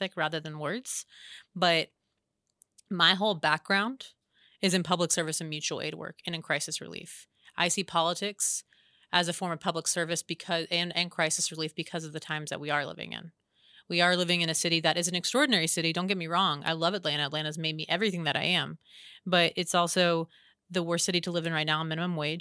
rather than words. But my whole background is in public service and mutual aid work and in crisis relief. I see politics as a form of public service because and, and crisis relief because of the times that we are living in. We are living in a city that is an extraordinary city. Don't get me wrong. I love Atlanta. Atlanta's made me everything that I am. But it's also the worst city to live in right now, minimum wage.